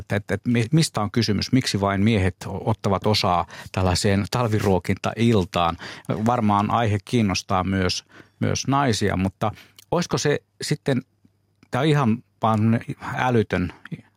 että, että mistä on kysymys, miksi vain miehet ottavat osaa tällaiseen talviruokinta-iltaan. Varmaan aihe kiinnostaa myös, myös naisia, mutta olisiko se sitten, tämä on ihan vaan älytön